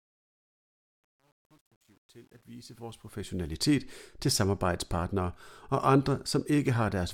denne rapport skulle bruges konstruktivt til at vise vores professionalitet til samarbejdspartnere og andre, som ikke har deres